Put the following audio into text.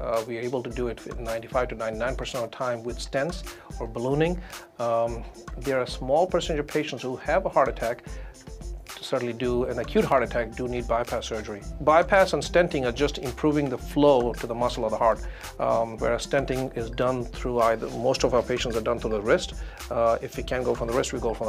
Uh, we are able to do it 95 to 99% of the time with stents or ballooning. Um, there are a small percentage of patients who have a heart attack Certainly, do an acute heart attack do need bypass surgery. Bypass and stenting are just improving the flow to the muscle of the heart, um, whereas stenting is done through either, most of our patients are done through the wrist. Uh, if we can't go from the wrist, we go from the